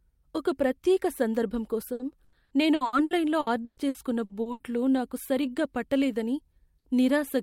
ఒక ప్రత్యేక సందర్భం కోసం నేను ఆన్లైన్లో ఆర్డర్ చేస్కున్న బూట్లు నాకు సరిగ్గా పట్టలేదని నిరాశగా